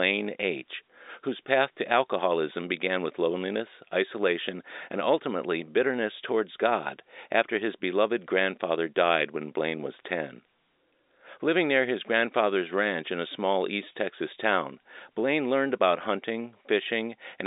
Blaine H., whose path to alcoholism began with loneliness, isolation, and ultimately bitterness towards God after his beloved grandfather died when Blaine was 10. Living near his grandfather's ranch in a small East Texas town, Blaine learned about hunting, fishing, and